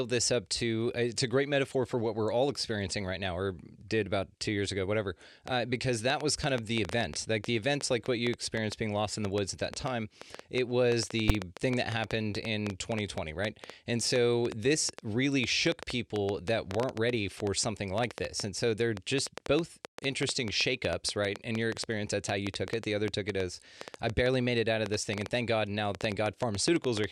this up to uh, it's a great metaphor for what we're all experiencing right now, or did about two years ago, whatever. Uh, because that was kind of the event, like the event, like what you experienced being lost in the woods at that time. It was the thing that happened in 2020, right? And so this really shook people that weren't ready for something like this, and so they're just both interesting shakeups, right? In your experience, that's how you took it. The other took it as I barely made it out of this thing, and thank God now, thank God, pharmaceuticals are